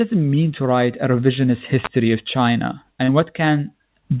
does it mean to write a revisionist history of China, and what can the